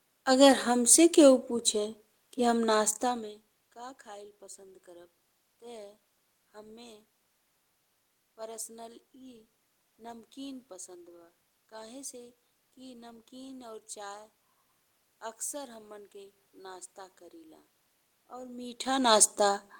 अगर हमसे केहू पूछे कि हम नाश्ता में का खइले पसंद करब त हम्मे पर्सनली नमकीन पसंद बा। काहे से कि नमकीन और चाय अक्सर हम्मन के नाश्ता करिला और मीठा नाश्ता